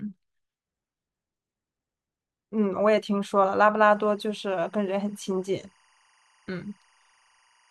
嗯，我也听说了，拉布拉多就是跟人很亲近，嗯，